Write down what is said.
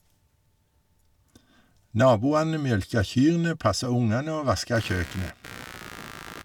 Naboane mjølka kyrne, passa ungane og vaska kjøkenet.